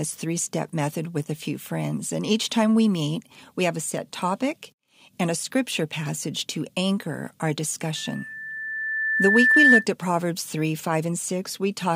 this three step method with a few friends. And each time we meet, we have a set topic and a scripture passage to anchor our discussion. The week we looked at Proverbs 3 5 and 6, we talked